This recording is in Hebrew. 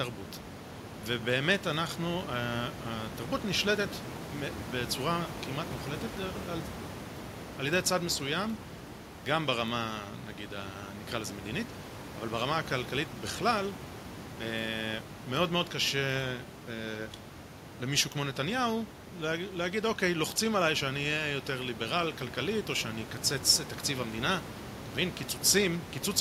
התרבות. ובאמת אנחנו, אה, התרבות נשלטת בצורה כמעט מוחלטת על, על ידי צד מסוים, גם ברמה, נגיד, נקרא לזה מדינית, אבל ברמה הכלכלית בכלל, אה, מאוד מאוד קשה אה, למישהו כמו נתניהו להגיד, אוקיי, לוחצים עליי שאני אהיה יותר ליברל כלכלית, או שאני אקצץ את תקציב המדינה. תבין, קיצוצים, קיצוץ